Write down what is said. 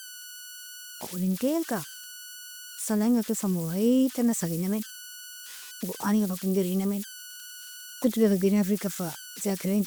awalinkelka salainga ken famawaidtana salinamin, quraninga faken garinamin kotob wake girina firgkan fa zakirain